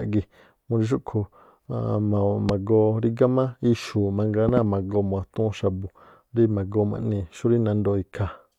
gii̱ murí xúꞌkhu̱ ma̱goo rígá má ixu̱u̱ mangaa náa̱ magoo mawatuun xa̱bu̱ rí ma̱goo ma̱ꞌnii̱ xurí nandoo̱ ikhaa̱.